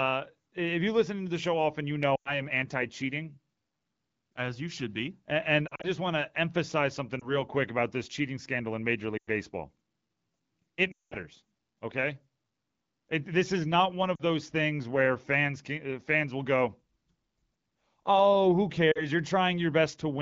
uh, if you listen to the show often, you know am anti cheating. As you should be. And I just want to emphasize something real quick about this cheating scandal in Major League Baseball. It matters, okay? It, this is not one of those things where fans can, uh, fans will go, "Oh, who cares? You're trying your best to